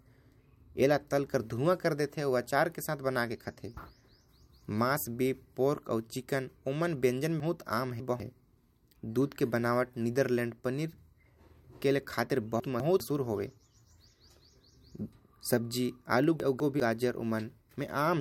ल तल के या भुंज के खाथे। बीफ अउ पोर्क ओमन के खाना म बहुते आम हवे। पनीर के लिए नीदरलैंड मशहूर